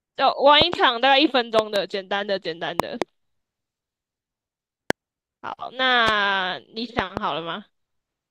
就玩一场大概一分钟的，简单的，简单的。好，那你想好了吗？